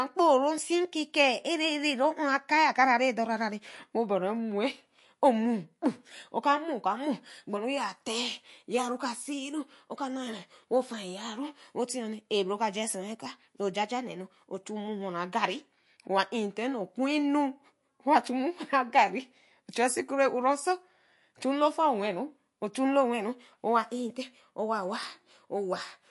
okporo nsi nkikeh aaerɛ̃ ro oh a-ka akrãã redordorah wo gwa ɛo wi mo gbo oka omo omo yaro ka si-ɛh oka naa we ofin yara ae bre oka jh si-okah ro jaja nne nu wo chu mo owe agarẽ owaintite nee okɔ̃nu owa chumo we re agari ochu lofa oweri o chu nlo weri owaintite owa waa owaa